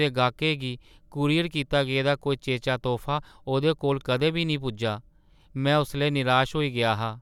गाह्कै गी कूरियर कीता गेदा कोई चेचा तोह्फा ओह्दे कोल कदें बी नेईं पुज्जा, में उसलै निराश होई गेआ हा ।